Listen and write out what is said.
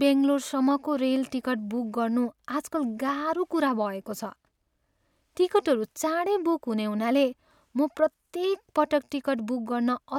बङ्गलोरसम्मको rail ticket book गर्नु आजकल गाह्रो कुरा भएको छ। टिकटहरू चाँडै बुक हुने हुनाले म प्रत्येक पटक टिकट बुक गर्न